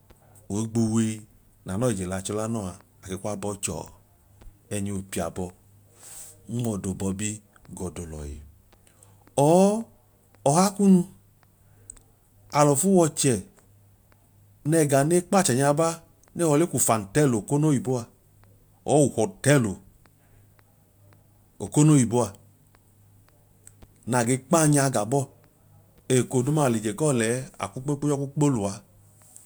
ohigbuwei nanọi je l'achọ lanọọ a ake kw'abọọ chọọ. Ẹnya opiabọ nmoobọbi go olọhi or ọha kunu alọfu wọchẹ neega ne kpa achẹnya ba ne họ ku fantẹlu okonoibo a or uhọtẹlu okonoiboa na ge kpanya ga bọọ, eko duuma alije kọọ lẹẹ aku kpo kpo nyọọ ku kpo luwa.